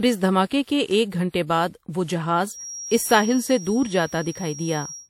اس دھماکے کے ایک گھنٹے بعد وہ جہاز اس ساحل سے دور جاتا دکھائی دیا ۔